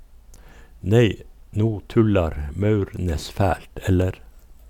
Nei no tullar Maurnes fælt, eller?